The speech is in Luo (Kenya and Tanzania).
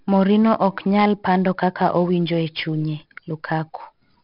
Morino ok nyal pando kaka owinjo e chunye -Lukaku